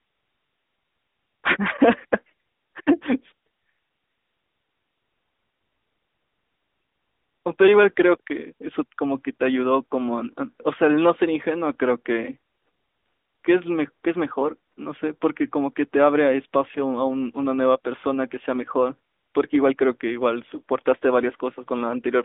Pero igual creo que eso como que te ayudó como, o sea, el no ser ingenuo creo que ¿Qué es, me- qué es mejor? No sé, porque como que te abre a espacio a un- una nueva persona que sea mejor, porque igual creo que igual soportaste varias cosas con la anterior